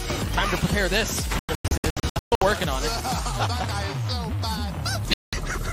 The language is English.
Time to prepare this, whatever this is. I'm still working on it.